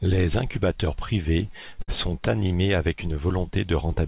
Les incubateurs privés sont animés avec une volonté de